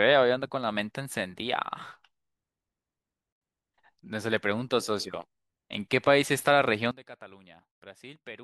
vea, hoy ando con la mente encendida. Entonces le pregunto, socio, ¿en qué país está la región de Cataluña? ¿Brasil, Perú,